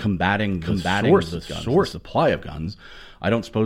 combating the source of guns, the supply of guns, I don't suppose